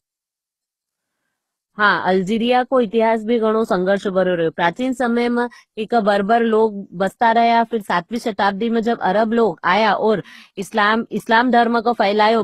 हाँ, अलजीरिया को इतिहास भी गणों संगर्ष बरो रहो। प्राचीन समय में एक बरबर लोग बसता रहया, फिर सातवी शताब्दी में जब अरब लोग आया और इस्लाम धर्म को फैलायो,